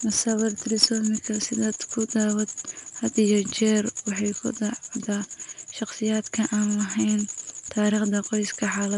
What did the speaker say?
Musawir trisomika sided ku dhawaad ​​had iyo jeer waxay ku dhacdaa shakhsiyaadka aan lahayn taariikhda qoyska xaaladda.